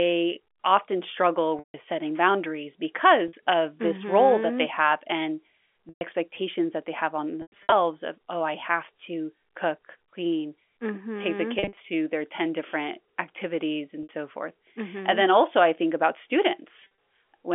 they often struggle with setting boundaries because of this mm-hmm. role that they mm-hmm. have and expectations that they have on themselves of oh, I have to cook, clean, mm-hmm. take the mm-hmm. kids to their 10 different activities and so forth. Mm-hmm. And then also, I think about students. When